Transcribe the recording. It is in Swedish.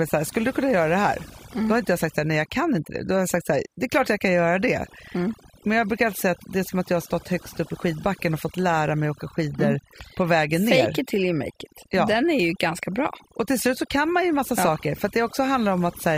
mig så här, skulle du kunna göra det här? Mm. Då har inte jag sagt så här, nej jag kan inte det. Då har jag sagt så här, det är klart jag kan göra det. Mm. Men jag brukar alltid säga att det är som att jag har stått högst upp i skidbacken och fått lära mig åka skidor mm. på vägen ner. Fake it till you make it. Ja. Den är ju ganska bra. Och till slut så kan man ju massa ja. saker. För det också handlar om att så här,